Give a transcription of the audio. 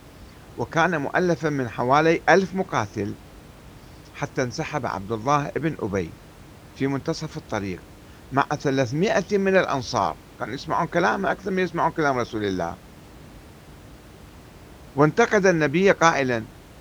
وكان مؤلفا من حوالي ألف مقاتل حتى انسحب عبد الله بن أبي في منتصف الطريق مع 300 من الأنصار كانوا يسمعون كلامه أكثر من يسمعون كلام رسول الله وانتقد النبي قائلا